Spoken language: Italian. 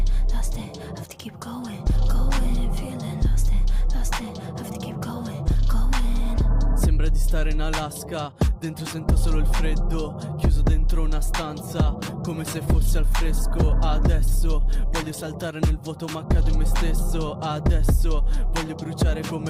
lost and have to keep going, going, feeling lost and lost and have to keep going, going. Sembra di stare in Alaska, dentro sento solo il freddo, chiuso dentro una stanza, come se fosse al fresco. Adesso voglio saltare nel vuoto, ma cado in me stesso. Adesso voglio bruciare come